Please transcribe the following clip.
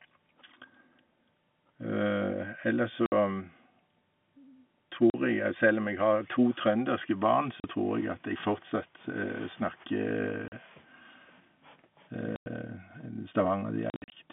Ellers så, tror jeg at selv om jeg har to trønderske barn, så tror jeg at jeg fortsatt snakker en Stavangerdialekt.